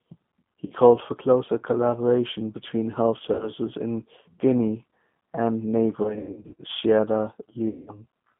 He called for closer collaboration between health services in Guinea and neighbouring Sierra Leone.